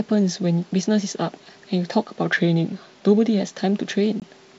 happens when business is up and you talk about training nobody has time to train